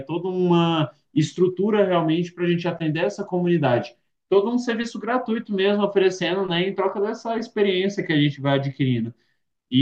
toda uma estrutura realmente para a gente atender essa comunidade. Todo um serviço gratuito mesmo oferecendo, né, em troca dessa experiência que a gente vai adquirindo.